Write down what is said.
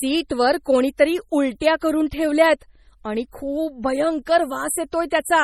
सिटवर कोणीतरी उलट्या करून ठेवल्यात आणि खूप भयंकर वास येतोय त्याचा.